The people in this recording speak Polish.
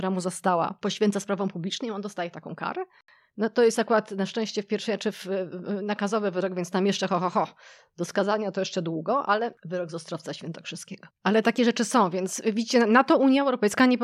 która mu została, poświęca sprawom publicznym, on dostaje taką karę. No to jest akurat na szczęście w pierwszej czy w nakazowy wyrok, więc tam jeszcze ho, ho, ho. Do skazania to jeszcze długo, ale wyrok z Ostrowca Świętokrzyskiego. Ale takie rzeczy są, więc widzicie, na to Unia Europejska nie